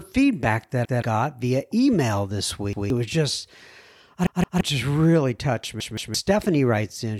feedback that I got via email this week. It was just, I don't know, it just really touched me. And Stephanie writes in,